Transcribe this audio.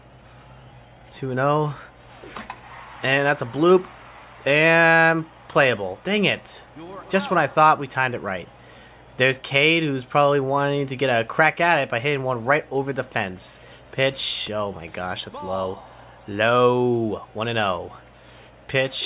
2-0. And that's a bloop. And playable. Dang it. Just when I thought we timed it right. There's Cade, who's probably wanting to get a crack at it by hitting one right over the fence. Pitch. Oh my gosh, that's low. Low. 1 and 0. Pitch.